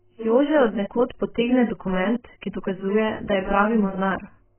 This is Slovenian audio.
Jože od nekod potegne dokument, ki dokazuje, da je pravi mornar.